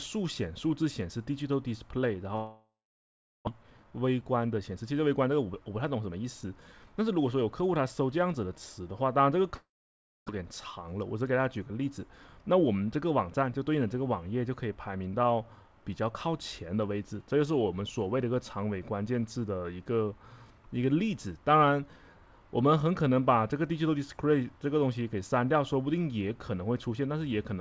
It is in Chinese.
数显数字显示 digital display，然后微观的显示器，这微观这个我我不太懂什么意思。但是如果说有客户他搜这样子的词的话，当然这个可点长了。我是给大家举个例子，那我们这个网站就对应的这个网页就可以排名到比较靠前的位置，这就是我们所谓的一个长尾关键字的一个一个例子。当然，我们很可能把这个 digital display 这个东西给删掉，说不定也可能会出现，但是也可能不会